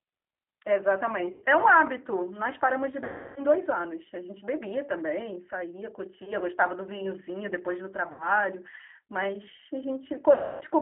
Exatamente. É um hábito. Nós paramos de dois anos. A gente bebia também, saía, curtia, gostava do vinhozinho depois do trabalho. Mas a gente, quando